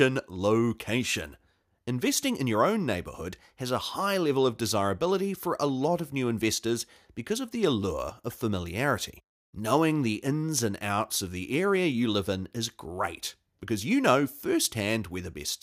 location. Investing in your own neighbourhood has a high level of desirability for a lot of new investors because of the allure of familiarity. Knowing the ins and outs of the area you live in is great because you know firsthand where the best